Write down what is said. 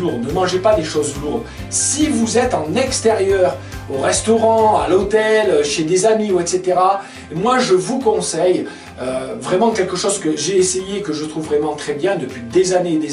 lourdes. Ne mangez pas des choses lourdes. Si vous êtes en extérieur, au restaurant, à l'hôtel, chez des amis ou etc., moi je vous conseille euh, vraiment quelque chose que j'ai essayé, que je trouve vraiment très bien depuis des années et des